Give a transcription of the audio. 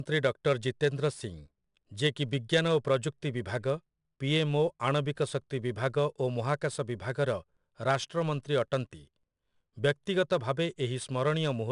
doctor Jitendra Singh, ଯିଏକି ବିଜ୍ଞାନ ଓ ପ୍ରଯୁକ୍ତି ବିଭାଗ, ପି.ଏମ୍‌.ଓ, ଆଣବିକ ଶକ୍ତି ବିଭାଗ ଓ ମହାକାଶ ବିଭାଗର ରାଷ୍ଟ୍ରମନ୍ତ୍ରୀ ଅଟନ୍ତି, ବ୍ୟକ୍ତିଗତ ଭାବେ ଏହି ସ୍ମରଣୀୟ